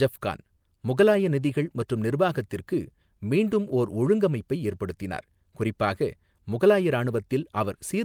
நஜஃப்கான் முகலாய நிதிகள் மற்றும் நிர்வாகத்திற்கு மீண்டும் ஓர் ஒழுங்கமைப்பை ஏற்படுத்தினார், குறிப்பாக முகலாய இராணுவத்தில் அவர்